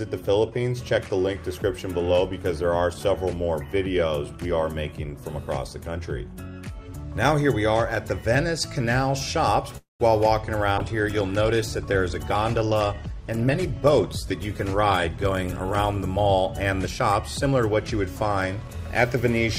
the Philippines, check the link description below because there are several more videos we are making from across the country. Now here we are at the Venice Canal Shops. While walking around here, you'll notice that there is a gondola and many boats that you can ride going around the mall and the shops, similar to what you would find at the Venetian